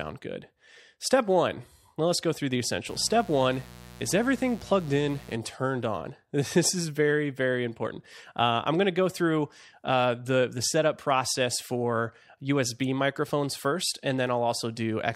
sound good. Step one, well, let's go through the essentials. Step one, is everything plugged in and turned on? This is very, very important. Uh, I'm going to go through uh, the the setup process for USB microphones first, and then I'll also do